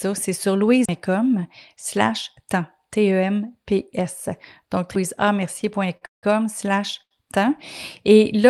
ça. C'est sur louiseamercier.com slash temps. T-E-M-P-S. Donc, www.louiseamercier.com slash et là,